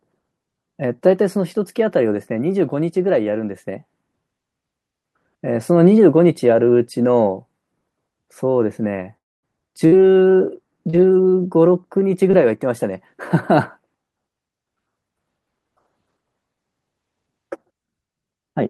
えー、大体その1月あたりをですね、25日ぐらいやるんですね。えーその25日やるうちの、そうですね、10、15、6日ぐらいは行ってましたね。はい。